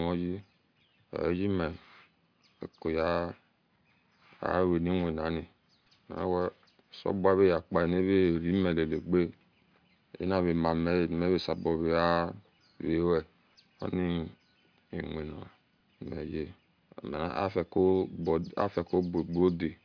oyemi ficoye aweni wenani menawesuobua yepa niverime lilaga anire mamiye minrea sabo werwa oni ewin nanimeye oni afico bugada